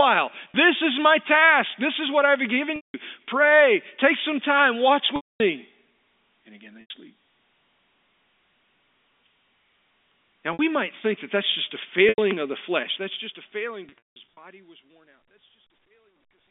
while. This is my task. This is what I've given you. Pray. Take some time. Watch me. And again, they sleep. Now, we might think that that's just a failing of the flesh. That's just a failing because his body was worn out. That's just a failing because he